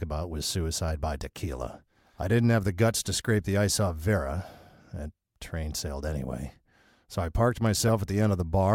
about was suicide by tequila. I didn't have the guts to scrape the ice off Vera. That train sailed anyway. So I parked myself at the end of the bar